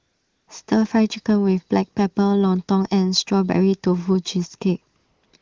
Stir Fry Chicken with Black Pepper Lontong and Strawberry Tofu Cheesecake